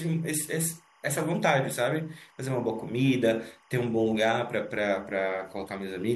esse- esse- essa vontade, sabe? Fazer uma boa comida, ter um bom lugar para para para colocar meus amigos